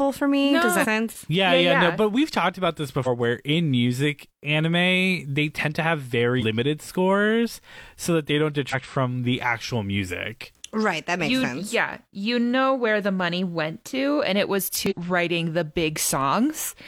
for me. No. Does that sense? Yeah, yeah, yeah, yeah. No, but we've talked about this before where in music anime, they tend to have very limited scores so that they don't detract from the actual music. Right, that makes you, sense. Yeah, you know where the money went to, and it was to writing the big songs.